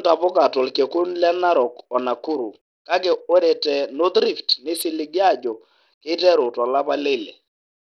intapuka tolkekun le Narok o Nakuru kake ore te North Rift neisiligi aajo keiteru to lapa le ile.